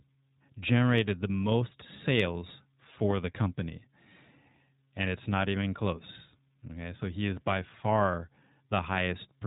generated the most sales for the company, and it's not even close. Okay, so he is by far the highest